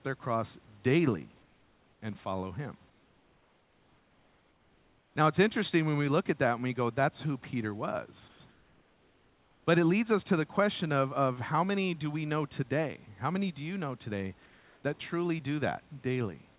their cross daily, and follow him. Now, it's interesting when we look at that and we go, that's who Peter was. But it leads us to the question of, of how many do we know today? How many do you know today that truly do that daily?